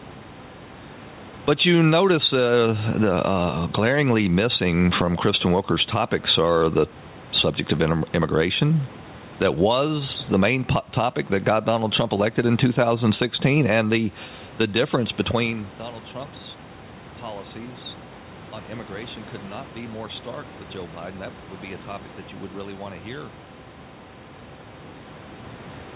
But you notice uh, the uh, glaringly missing from Kristen Welker's topics are the subject of immigration, that was the main po- topic that got Donald Trump elected in 2016 and the the difference between Donald Trump's policies on immigration could not be more stark with Joe Biden. That would be a topic that you would really want to hear. They